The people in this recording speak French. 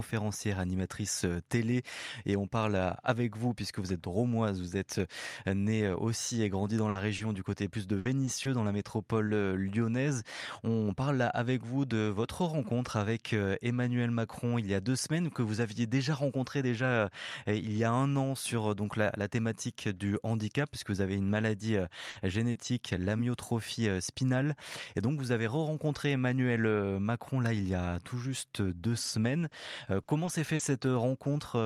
conférencière, animatrice euh, télé. Et on parle euh, avec vous, puisque vous êtes romoise, vous êtes euh, née aussi et grandie dans la région du côté plus de Vénitieux dans la métropole lyonnaise. On parle avec vous de votre rencontre avec Emmanuel Macron il y a deux semaines, que vous aviez déjà rencontré déjà il y a un an sur donc la, la thématique du handicap, puisque vous avez une maladie génétique, l'amyotrophie spinale. Et donc, vous avez re-rencontré Emmanuel euh, Macron là il y a tout juste deux semaines. Euh, comment s'est fait cette rencontre